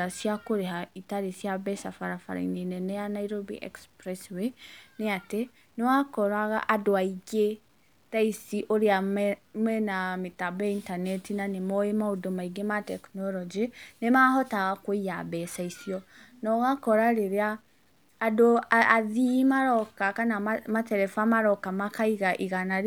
cia kũrĩha itarĩ cia mbeca barabara-inĩ nene ya Nairobi express way, nĩ atĩ, nĩwakoraga andũ aingĩ thaa ici ũrĩa mena mĩtambo ya intaneti na nĩmoĩ maũndũ maingĩ ma technology nĩmahotaga kũiya mbeca icio, na ũgakora rĩrĩa andũ, athii maroka kana matereba maroka makaiga igana